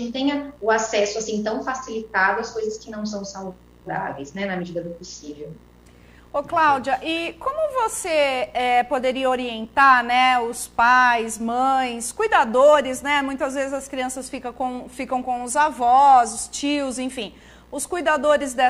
não tenha o acesso, assim, tão facilitado às coisas que não são saudáveis, né? Na medida do possível. Ô, Cláudia, e como você é, poderia orientar né, os pais, mães, cuidadores, né? Muitas vezes as crianças ficam com, ficam com os avós, os tios, enfim. Os cuidadores